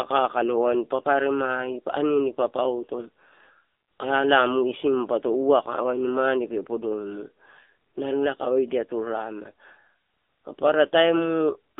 kakalo waini paparemai aniani papauto alamu isimu, pato uwaka waini mane pe podoimu nalo elae kai waidia turarema. Paparataim